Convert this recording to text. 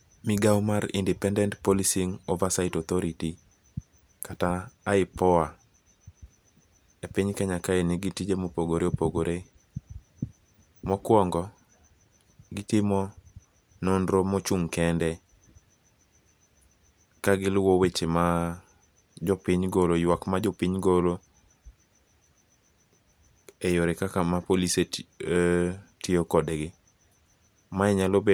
Migao mar Independent Policing Oversight Authority kata IPOA, e piny Kenya kae nigi tije mopogore opogore, mokuongo gitimo nonro mochung' kende ka giluo weche ma jopiny golo ywak mar jopiny golo, e yore ka ma polise tiyo kodgi, mae nyalo